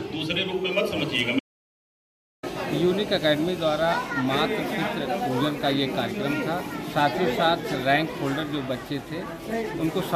दूसरे रूप में मत समझिएगा मैं यूनिक अकेडमी द्वारा मात्र चित्र पूजन का ये कार्यक्रम था साथ ही साथ रैंक होल्डर जो बच्चे थे उनको